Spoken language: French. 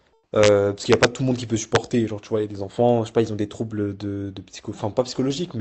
Euh, parce qu'il n'y a pas tout le monde qui peut supporter. Genre, tu vois, il y a des enfants, je sais pas, ils ont des troubles de, de psycho... Enfin, pas psychologiques,